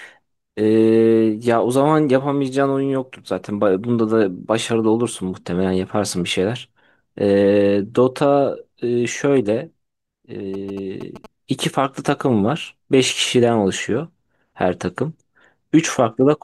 Ee, ya o zaman yapamayacağın oyun yoktur zaten. Ba- Bunda da başarılı olursun muhtemelen yaparsın bir şeyler. Ee, Dota e, şöyle e, iki farklı takım var. beş kişiden oluşuyor her takım. 3 farklı da